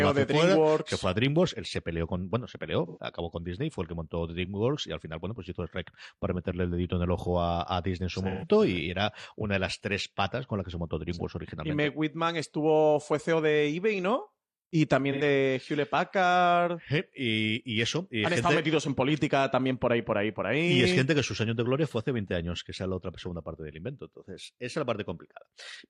de DreamWorks. que fue a DreamWorks, él se peleó con, bueno, se peleó, acabó con Disney, fue el que montó DreamWorks y al final, bueno, pues hizo el rec para meterle el dedito en el ojo a, Disney en su momento y era una de las tres patas con las que se montó DreamWorks originalmente. Y Meg Whitman estuvo, fue CEO de eBay, ¿no? Y también de Hewlett Packard. y, eso. Y Han estado metidos en política también por ahí, por ahí, por ahí. Y es gente que sus años de gloria fue hace 20 años, que sale es la otra segunda parte del invento. Entonces, esa es la parte complicada.